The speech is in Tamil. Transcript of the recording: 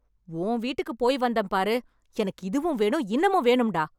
உன் வீட்டுக்கு போய், வந்தேன் பாருங்க! எனக்கு இதுவும் வேணும் இன்னமும் வேணும்டா